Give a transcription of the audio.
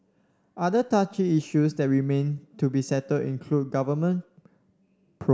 other touchy issues that remain to be settled include government